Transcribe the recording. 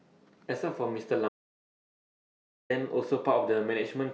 except for Mister Lam then also part of the management